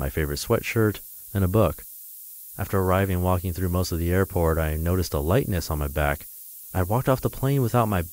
my favorite sweatshirt, and a book. After arriving and walking through most of the airport, I noticed a lightness on my back. I'd walked off the plane without my